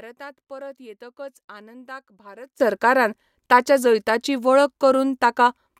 भारतांत परत येतकच आनंदाक भारत सरकारान ताच्या जैताची वळख करून ताका